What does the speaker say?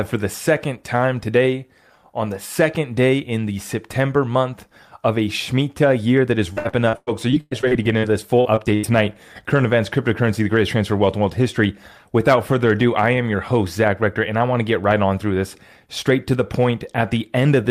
for the second time today on the second day in the September month of a Shemitah year that is wrapping up, folks. Are you guys ready to get into this full update tonight? Current events, cryptocurrency, the greatest transfer of wealth in world history. Without further ado, I am your host, Zach Rector, and I want to get right on through this straight to the point. At the end of